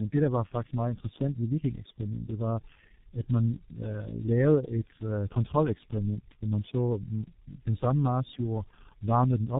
det der var faktisk meget interessant ved viking-eksperimentet, var, at man øh, lavede et øh, kontroleksperiment, hvor man tog mm, den samme marsjord, varmede den op